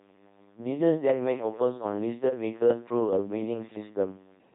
dealers then make offers on listed vehicles through a bidding system